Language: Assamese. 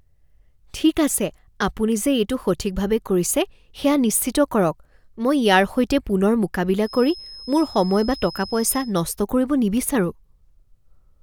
ঠিক আছে আপুনি যে এইটো সঠিকভাৱে কৰিছে সেয়া নিশ্চিত কৰক। মই ইয়াৰ সৈতে পুনৰ মোকাবিলা কৰি মোৰ সময় বা টকা পইচা নষ্ট কৰিব নিবিচাৰোঁ।